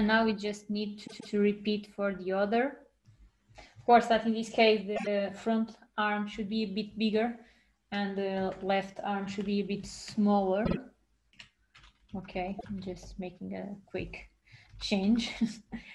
now we just need to repeat for the other. Of course, that in this case, the front arm should be a bit bigger and the left arm should be a bit smaller. Okay, I'm just making a quick change.